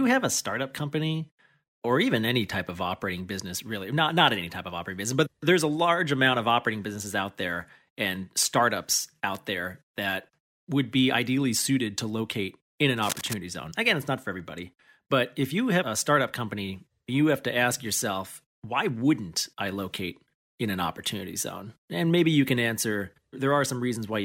have a startup company or even any type of operating business, really, not not any type of operating business, but there's a large amount of operating businesses out there and startups out there that would be ideally suited to locate in an opportunity zone. Again, it's not for everybody, but if you have a startup company, you have to ask yourself, why wouldn't I locate in an opportunity zone? And maybe you can answer there are some reasons why you